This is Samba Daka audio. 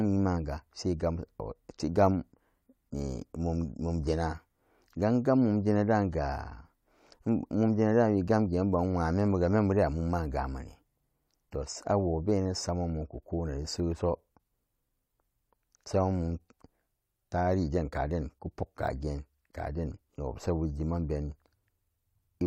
ga sai gam tigammun sena gan munjena dannan ga mumjena we gamgan imba nywa membu dan amuma gaman te awobenan sama mum kuyi konanan so sama tari hiden ko puk ka gen newabsabu